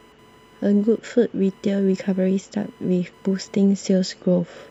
a good food retail recovery starts with boosting Sales Growth